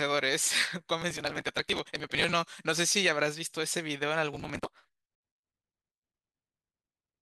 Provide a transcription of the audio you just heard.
desconocedores, convencionalmente atractivo. En mi opinión, no. No sé si habrás visto ese video en algún momento.